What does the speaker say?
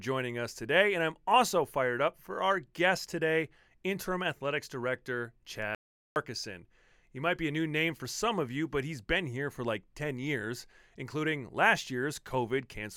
joining us today, and I'm also fired up for our guest today, Interim Athletics Director Chad Markison. He might be a new name for some of you, but he's been here for like 10 years, including last year's COVID canceled